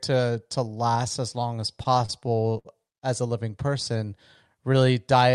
to to last as long as possible as a living person, really diet,